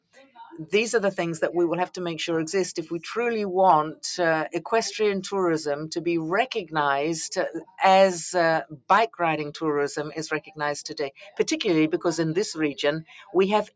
these are the things that we will have to make sure exist if we truly want uh, equestrian tourism to be recognized as uh, bike riding tourism is recognized today, particularly because in this region we have